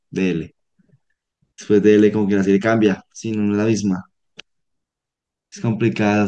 de L. Después de L, como que la serie cambia, sí, no no es la misma. Es complicada la